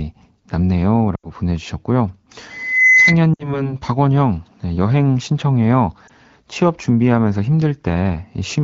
남네요. 보내주셨고요. 창현님은 박원형, 네, 여행 신청해요. 취업 준비하면서 힘들 때